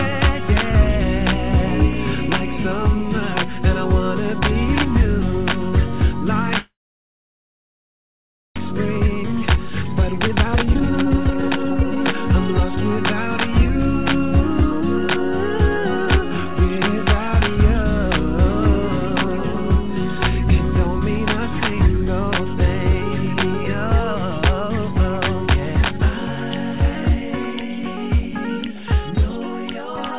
without you I'm lost without